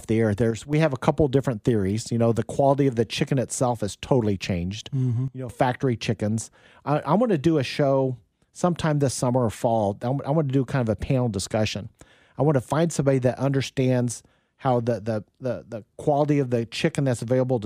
the air. There's, we have a couple different theories. You know, the quality of the chicken itself has totally changed. Mm-hmm. You know, factory chickens. I, I want to do a show sometime this summer or fall. I, I want to do kind of a panel discussion. I want to find somebody that understands how the the the, the quality of the chicken that's available to